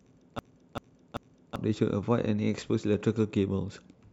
they should avoid any exposed electrical cables